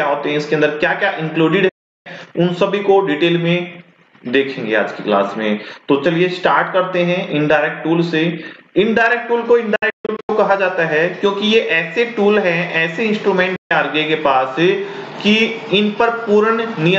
होते हैं इसके अंदर क्या क्या इंक्लूडेड उन सभी को डिटेल में देखेंगे आज की क्लास में तो चलिए स्टार्ट करते हैं इनडायरेक्ट टूल से इनडायरेक्ट टूल को इनडायरेक्ट टूल क्यों कहा जाता है क्योंकि ये ऐसे टूल हैं ऐसे इंस्ट्रूमेंट आरबीआई के पास कि इन पर पूर्ण